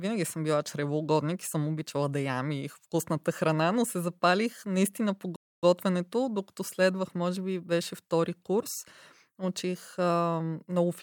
винаги съм била чревоугодник и съм обичала да ям и вкусната храна, но се запалих наистина по готвенето, докато следвах, може би беше втори курс. Учих а, много